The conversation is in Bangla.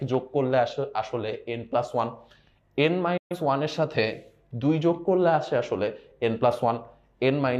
যোগ করলে আসলে N plus one N minus ওয়ানের সাথে দুই যোগ করলে আসে আসলে N plus one N minus